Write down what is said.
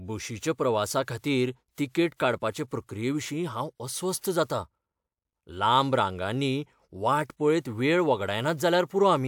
बशीच्या प्रवासाखातीर तिकेट काडपाचे प्रक्रियेविशीं हांव अस्वस्थ जातां , लांब रांगांनी वाट पळयत वेळ वगडायनात जाल्यार पुरो आमी.